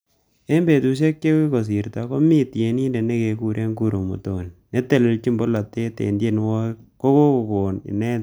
Eng betushek chekokosirto ko mi tienindet nekekure Guru Muthoni netelejin bolotet eng tienwokik kokokon inendet